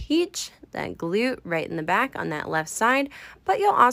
peach, that glute right in the back on that left side, but you'll also